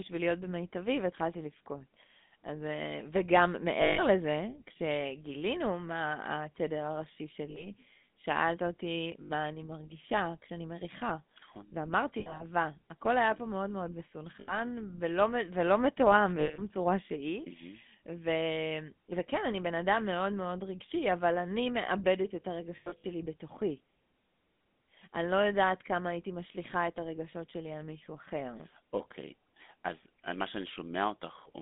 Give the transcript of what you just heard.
בשביל להיות במיטבי, והתחלתי לבכות. אז, אה, וגם מעבר לזה, כשגילינו מה התדר הראשי שלי, שאלת אותי מה אני מרגישה כשאני מריחה. נכון. ואמרתי, אהבה. הכל נכון. היה פה מאוד מאוד מסונכרן, ולא, ולא מתואם בשום צורה שהיא. Mm-hmm. ו, וכן, אני בן אדם מאוד מאוד רגשי, אבל אני מאבדת את הרגשות שלי בתוכי. אני לא יודעת כמה הייתי משליכה את הרגשות שלי על מישהו אחר. אוקיי. אז מה שאני שומע אותך